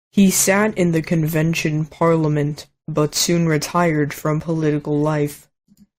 He sat in the Convention Parliament, but soon retired from political life.